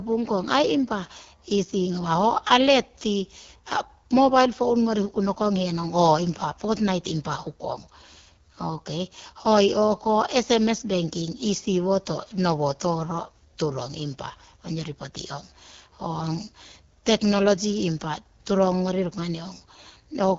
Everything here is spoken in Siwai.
nopungkoing ai hotongkah nowo ngawah ho alert tii mobile phone ngori huku nokonghe nong ooh potinaiti impa hukong. Okei hoi o'ko sms banking easy woo nowo toro turong impa ongyori poti ong. Ong technology impa turong ngori roki manni ong